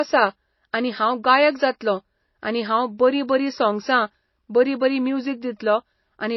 आसा आनी हांव गायक जातलों आनी हांव बरीं बरीं सोंग्सां, बरी बरी म्युजीक दितलों आनी